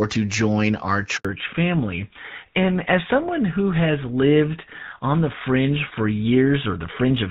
or to join our church family. And as someone who has lived on the fringe for years or the fringe of